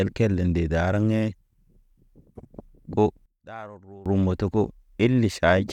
el kel nde dareŋ hḛ, bo ɗa ruru moto ko ile ʃa